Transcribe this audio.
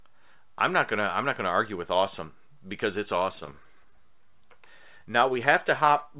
I'm not gonna I'm not gonna argue with awesome because it's awesome. Now we have to hop